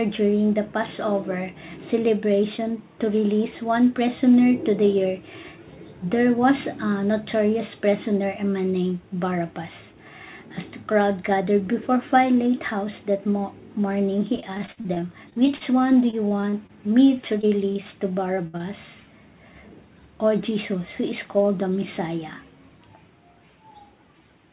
during the Passover celebration to release one prisoner to the year. There was a notorious prisoner a man named Barabbas. As the crowd gathered before Pilate's house that mo- morning, he asked them, Which one do you want me to release to Barabbas? or Jesus, who is called the Messiah.